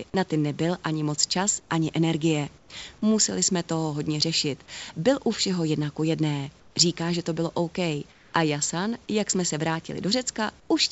na ty nebyl ani moc čas, ani energie. Museli jsme toho hodně řešit. Byl u všeho jedna ku jedné. Říká, že to bylo OK. A Jasan, jak jsme se vrátili do Řecka, už